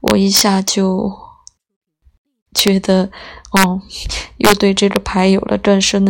我一下就觉得哦，又对这个牌有了更深的